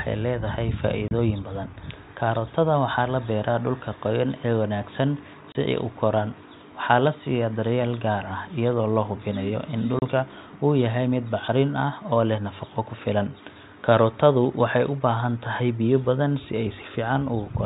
waxay leedahay faa'iidooyin badan. Karootada waxaa la beeraa dhulka qoyan ee wanaagsan si ay u koraan. Waxa la siiya daryeel gaar ah, iyadoo la hubinayo in dhulka uu yahay mid bacrin ah oo leh nafaqo ku filan. Karootadu waxay u baahan tahay biyo badan si ay si fiican ugu